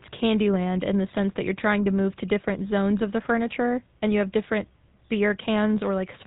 it's Candyland in the sense that you're trying to move to different zones of the furniture, and you have different beer cans or like